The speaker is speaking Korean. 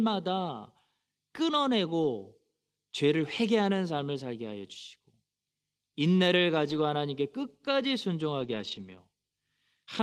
날마다 끊어내고 죄를 회개하는 삶을 살게 하여 주시고 인내를 가지고 하나님께 끝까지 순종하게 하시며